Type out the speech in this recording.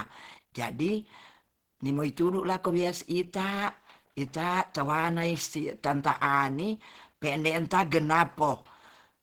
jadi nimoi tudu lako wies ita ita towana is tanta ani pendeta genap po,